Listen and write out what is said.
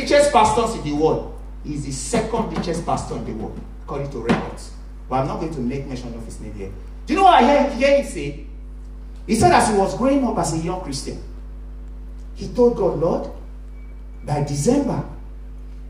richest pastors in the world is the second richest pastor in the world, according to records. But I'm not going to make mention of his name here. Do you know what I hear, hear him say? He said as he was growing up as a young Christian, he told God, Lord, by December,